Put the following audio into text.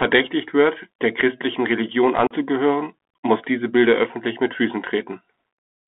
verdächtigt wird, der christlichen Religion anzugehören, muss diese Bilder öffentlich mit Füßen treten.